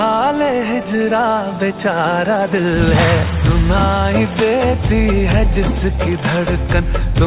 बहाल हिजरा बेचारा दिल है सुनाई देती है जिसकी धड़कन